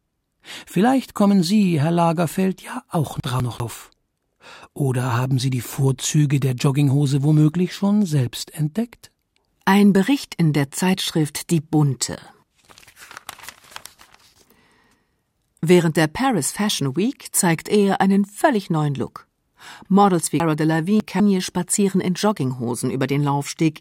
Vielleicht kommen Sie, Herr Lagerfeld, ja auch noch drauf. Oder haben Sie die Vorzüge der Jogginghose womöglich schon selbst entdeckt? Ein Bericht in der Zeitschrift Die Bunte Während der Paris Fashion Week zeigt er einen völlig neuen Look. Models wie Cara de Delevingne spazieren in Jogginghosen über den Laufsteg